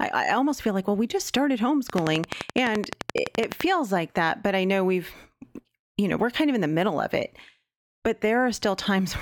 I, I almost feel like, well, we just started homeschooling. And it, it feels like that, but I know we've, you know, we're kind of in the middle of it. But there are still times